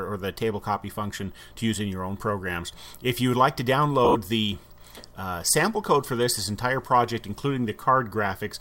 or the table copy function to use in your own programs. If you would like to download the uh, sample code for this, this entire project, including the card graphics.